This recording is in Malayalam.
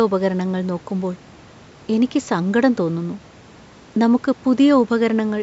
ഉപകരണങ്ങൾ നോക്കുമ്പോൾ എനിക്ക് സങ്കടം തോന്നുന്നു. നമുക്ക് പുതിയ ഉപകരണങ്ങൾ